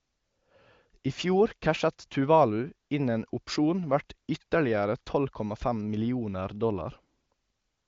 I fjor cashet Tuvalu inn en opsjon verdt ytterligere 12,5 millioner dollar.